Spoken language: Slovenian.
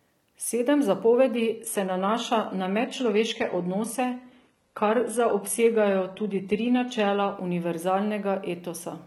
Sedem zapovedi se nanaša na medčloveške odnose, kar zaobsegajo tudi tri načela univerzalnega etosa.